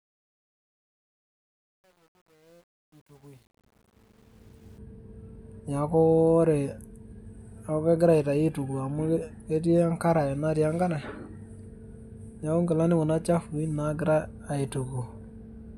kitayiok pee itukui. Neeku kegirai aitayu aituku amu ketii enkarae natii enkare, neeku inkilani kuna chafui nagirai aituku.